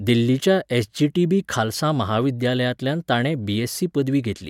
दिल्लीच्या एसजीटीबी खालसा महाविद्यालयांतल्यान ताणें बीएससी पदवी घेतली.